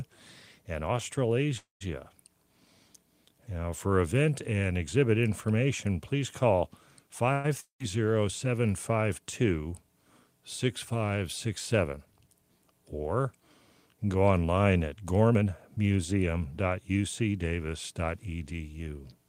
and Australasia. Now, for event and exhibit information, please call 530 752 6567 or go online at gormanmuseum.ucdavis.edu.